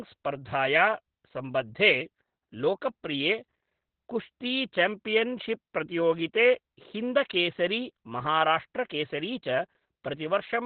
स्पर्धाया सम्बद्धे लोकप्रिये कुश्तीचैम्पियनशिपप्रतियोगिते हिन्दकेसरी, महाराष्ट्रकेसरी च प्रतिवर्षं